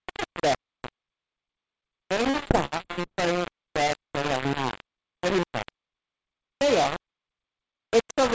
apply for that position. They may lie and say that they are not, when in fact, they are. It's a